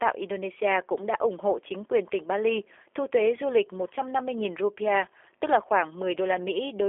tạo Indonesia cũng đã ủng hộ chính quyền tỉnh Bali thu thuế du lịch 150.000 rupiah, tức là khoảng 10 đô la Mỹ đối